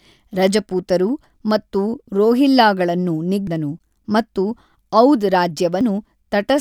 ರಜಪೂತರು ಮತ್ತು ರೋಹಿಲ್ಲಾಗಳನ್ನು ನಿಗ್ರಹಿಸಿದನು ಮತ್ತು ಔದ್ ರಾಜ್ಯವನ್ನು